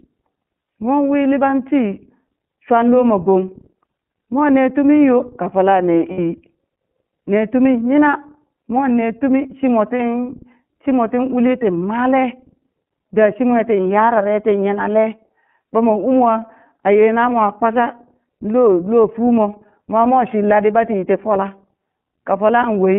mon wii liɓan tii shwan lomo gong mone tumin yo ka fola ne ii ne timu yina mon ne tumi shimo tin shimon tin uli ti male da shimwe ti yarare ti yinale ɓa mon umwa a ye namoha kpasha lo lo fumo mwa mo shilladi bati yiti fola ka folan wai?